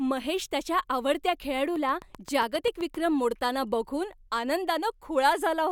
महेश त्याच्या आवडत्या खेळाडूला जागतिक विक्रम मोडताना बघून आनंदानं खुळा झाला